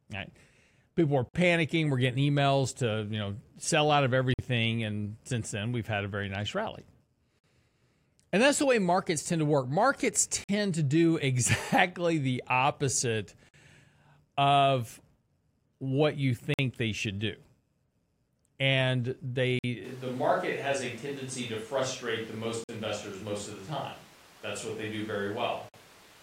Right? People were panicking. We're getting emails to you know sell out of everything, and since then we've had a very nice rally. And that's the way markets tend to work. Markets tend to do exactly the opposite of what you think they should do and they the market has a tendency to frustrate the most investors most of the time. That's what they do very well.